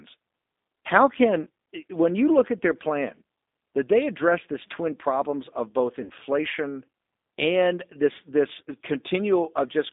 How can, when you look at their plan, did they address this twin problems of both inflation and this this continual of just